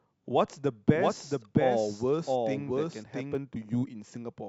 what's the best or worst thing that can happen to you in Singapore